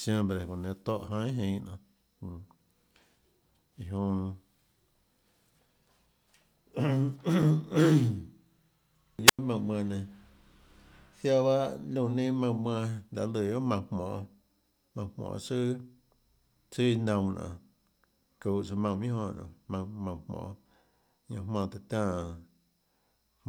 diciembre çonã nenã tóhã jainã guiohà jinhå nonê jmm iã jonã guiohà maùnã manã nenã ziaã bahâ liónã neinâ maùnã manã laê lùã guiohà maùnã jmonê maùnã jmonê tsùà tsùàiâ naunã nionê çuhå tsouã maùnã minhà jonã nionê maùnã maùnã mønã jmonê ñanã jmánã taã tiánã